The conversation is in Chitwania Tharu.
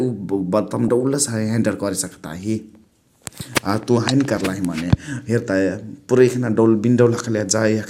उ बतवमा डौलसे हेन्डल करे सक्ताही । अ तुइ हैने कर्लाही मने हेरता एखना पुरै बिनडौल हखले जाइ